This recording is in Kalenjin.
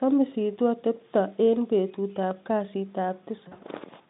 somisitu atebtab en betut ab kasit ab tisab